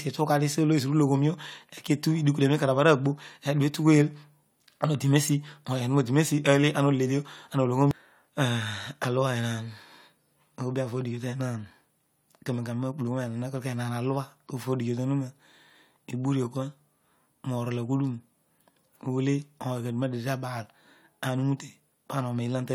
si itugha tesiolo esira uloghoro io ekietu idikudio mi karagh aroogbo edua etughel ana odimesi ony owuma odiroesi ale analedio ama olaghanio alua enaan oobiavo odighi obho temaan kanen kanem ani na gbulughu menaan hakol kua enaan alua tavo odighiobho touuroa iburwkua norolaghudun ole oghadie tabaal ana unute pana oroin ila ana